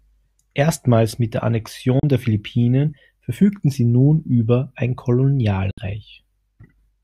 Erstmals mit der Annexion der Philippinen verfügten sie nun über ein Kolonialreich.